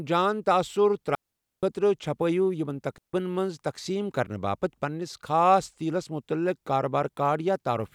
جان تعاصٗر کۭھٲترٕ چَھپٲیِوٛ یِِمَن تَقریٖبَن مَنٛز تَقسیٖم کَرنہٕ باپت پَننِس خاص تیٖلَس مُتعلِق کارٕبٲرِ کارڈ یا تعرٗفی